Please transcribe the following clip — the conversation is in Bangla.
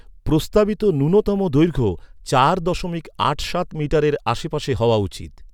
প্রস্তাবিত ন্যূনতম দৈর্ঘ্য চার দশমিক আট সাত মিটারের আশেপাশে হওয়া উচিত।